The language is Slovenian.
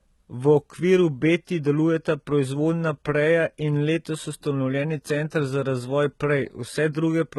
V okviru Beti delujeta proizvodnja preje in letos ustanovljeni center za razvoj prej, vse druge